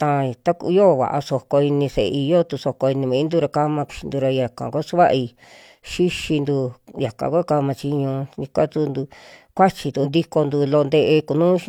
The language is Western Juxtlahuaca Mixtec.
xiataa ku yoo vaa soko ini se'ei, yootu soko ini mintu ra kama kuxintu ra yaka kua sukuai xixintu, yaka kua kaama chiñu ika tuntu kuachi tuu ntikontu loo nte'e kunu